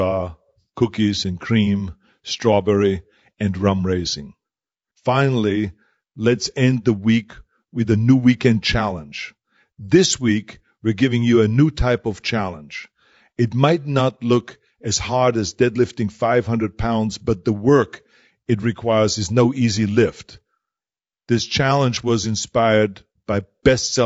are cookies and cream, strawberry, and rum raisin. Finally, let's end the week with a new weekend challenge. This week, we're giving you a new type of challenge. It might not look as hard as deadlifting 500 pounds, but the work it requires is no easy lift. This challenge was inspired by best